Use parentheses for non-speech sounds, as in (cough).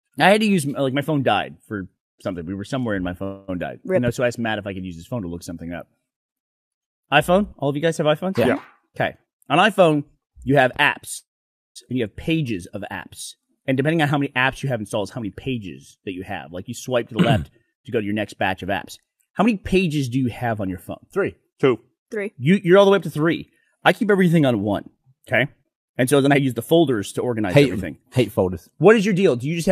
I had to use like my phone died for something. We were somewhere and my phone died. You know, so I asked Matt if I could use his phone to look something up. iPhone? All of you guys have iPhones? Yeah. yeah. Okay. On iPhone, you have apps and you have pages of apps. And depending on how many apps you have installed, how many pages that you have. Like you swipe to the (clears throat) left to go to your next batch of apps. How many pages do you have on your phone? Three. Two. Three. You, you're all the way up to three. I keep everything on one. Okay. And so then I use the folders to organize hate, everything. Hate folders. What is your deal? Do you just